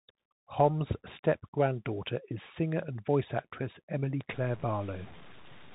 Homme's step-granddaughter is singer and voice actress Emilie-Claire Barlow.